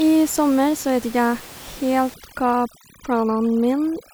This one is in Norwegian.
I sommer så vet ikke jeg helt hva planene mine